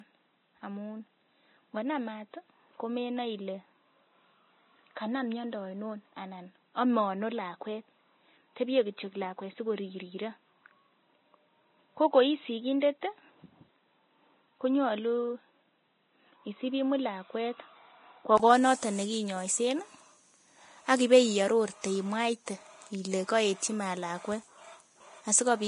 amun ngo nam maat komenae ile kanam miondo ainon anan ome ano lakwet, tebye kityo lakwet sikoririre. Ko koi sigindet konyolu isib imut lakwet kwo koot noto nekinyoisen ak ibei arorji imwaite ile koetyi maat lakwet asikobit